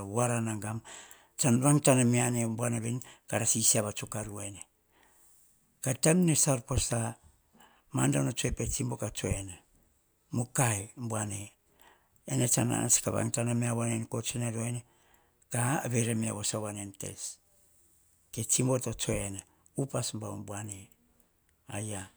vuara nan gam, tsan vang tana mia ane vonabin, kara sisiava tsuk aruene. Ka taim ne salposa madono tsoe pe tsibo kah tsoene, mukai vuane. Ene tsa nats kah vang tana me avoan koh tsina ruene kah vis mea voan en tes ke tsibo tsoe ene upas bau vuane. Aiya,